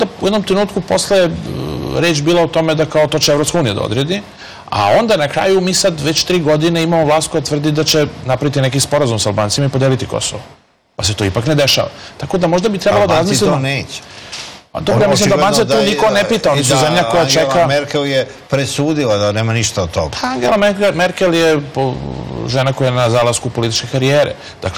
u jednom trenutku posle e, reč bila o tome da kao to će Evropska unija da odredi, a onda na kraju mi sad već tri godine imamo vlast koja tvrdi da će napraviti neki sporazum s Albancima i podeliti Kosovo. Pa se to ipak ne dešava. Tako da možda bi trebalo da razmislimo... A pa dobro, ja mislim da tu niko ne pita, oni su zemlja koja Angela Merkel je presudila da nema ništa od toga. Pa Angela Merkel je žena koja je na zalasku političke karijere. Dakle,